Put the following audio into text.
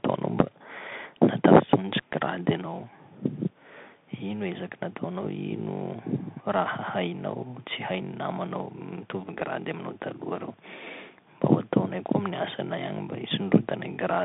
nataonao mba natafisonjotsy grady anao? Ino ezaky nataonao, ino raha hainao tsy hain'ny namanao mitovy grady aminao taloha reo? Mba ho ataonay koa amin'ny asanay any mba hisondrotanay grady